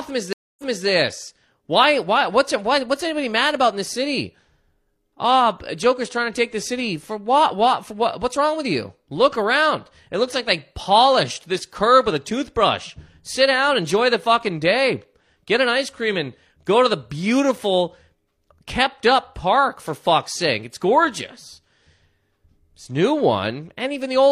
is this? Why? Why? What's What's anybody mad about in this city? Oh, Joker's trying to take the city for what? What? For what? What's wrong with you? Look around. It looks like they polished this curb with a toothbrush. Sit down, enjoy the fucking day. Get an ice cream and go to the beautiful, kept up park. For fuck's sake, it's gorgeous. This new one, and even the older